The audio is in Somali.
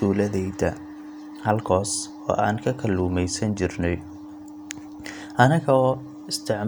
tuladeyda ,halkaas oo aan ka kallumeysan jirnay ,anagoo